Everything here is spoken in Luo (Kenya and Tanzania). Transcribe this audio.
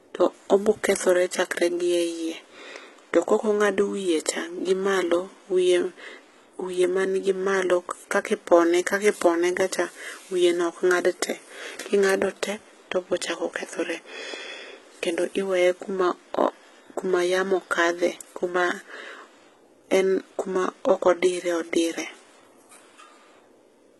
to obo kethore chakre gi e iye. to kok ong'ad wiye cha gi malo wiye man gi malo kaka ipone kakipone ga cha, wiye no okng'ad te. King'ado te, to obochako kethore kendo iweye kuma yamo kadhe kuma en kuma okodire odire.